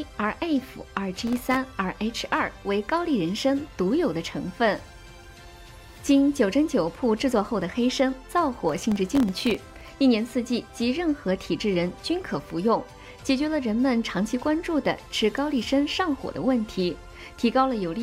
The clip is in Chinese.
R F、R G 三、R H 二为高丽人参独有的成分。经九针九铺制作后的黑参，燥火性质进去，一年四季及任何体质人均可服用，解决了人们长期关注的吃高丽参上火的问题，提高了有利